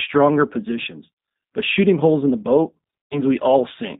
stronger positions. But shooting holes in the boat means we all sink.